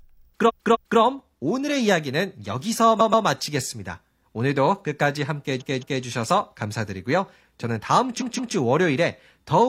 그럼 오늘의 이야기는 여기서 마치겠습니다. 오늘도 끝까지 함께 해주셔서 감사드리고요. 저는 다음 주 월요일에 더욱